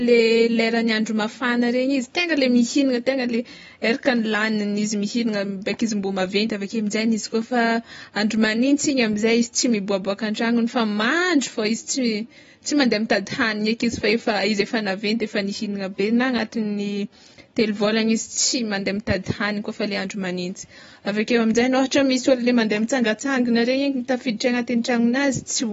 leran'ny andro mafana regny izy tegna le mihignana tegna le erakan'ny lalagna izy mihignana mbaiky izy mbô maventy aveke aminjegny izy kôfa andro magnintsy igny amizay izy tsy miboaboaka an-tragnony fa mandry fô izy tsy mande mitady hagniny eky izy fa efa izy efa naventy efa nihinana be na agnatign'ny telo vôlagna izy tsy mande mitady hagniny kôfa le andro magnintsy, aveke amizay igny ôhatra le ôlo mande mitsangatsangana regny igny tafiditry agnatin'ny tragnon'azy tsy